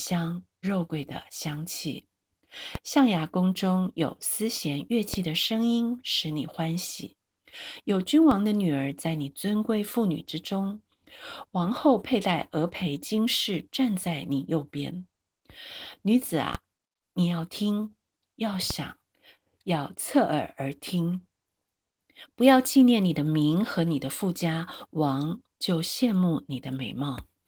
香、肉桂的香气，象牙宫中有丝弦乐器的声音使你欢喜，有君王的女儿在你尊贵妇女之中，王后佩戴鹅佩金饰站在你右边。女子啊，你要听，要想，要侧耳而听。不要纪念你的名和你的富家王，就羡慕你的美貌，